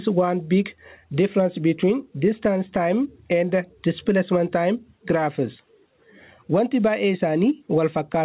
is one big difference between distance time and displacement time graphs. Wanti baay'ee isaanii wal